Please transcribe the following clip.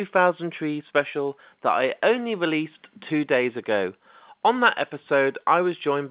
2000 Tree special that I only released two days ago. On that episode, I was joined